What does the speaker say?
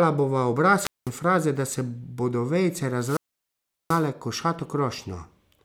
bova obrazke in fraze, da se bodo vejice košato krošnjo.